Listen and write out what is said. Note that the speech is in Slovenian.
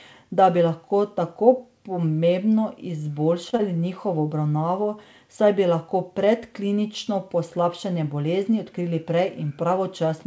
da bi lahko tako pomembno izboljšali njihovo obravnavo, saj bi lahko predklinično poslabšanje bolezni odkrili prej in pravočasno